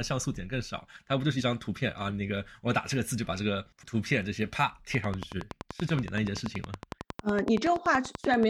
像素点更少。它不就是一张图片啊？那个我打这个字就把这个图片这些啪贴上去，是这么简单一件事情吗？呃，你这个话虽然没